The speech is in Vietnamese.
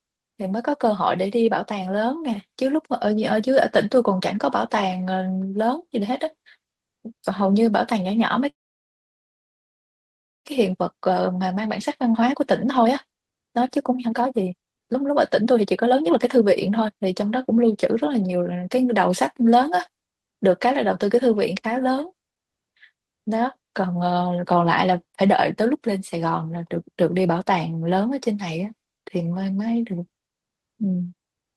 thì mới có cơ hội để đi bảo tàng lớn nè chứ lúc mà ở ở dưới ở tỉnh tôi còn chẳng có bảo tàng ờ, lớn gì hết á Còn hầu như bảo tàng nhỏ nhỏ mấy cái hiện vật ờ, mà mang bản sắc văn hóa của tỉnh thôi á đó chứ cũng không có gì lúc lúc ở tỉnh tôi thì chỉ có lớn nhất là cái thư viện thôi thì trong đó cũng lưu trữ rất là nhiều là cái đầu sách lớn á được cái là đầu tư cái thư viện khá lớn đó còn ờ, còn lại là phải đợi tới lúc lên Sài Gòn là được được đi bảo tàng lớn ở trên này á thì mới mới được ừ.